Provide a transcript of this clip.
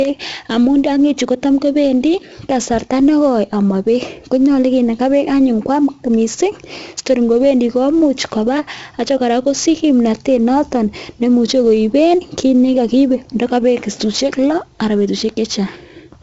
beek amun tyongik chuu kotam kobendii kasarta nokoi amoo beek konyolu kinakaa beek anyun kwam missing tor ingopendi komuch koba yoche Koraa kosich kipnotet noton neimuche koibeni kit nekokibe ndio ko betushek loo ana betushek chechang.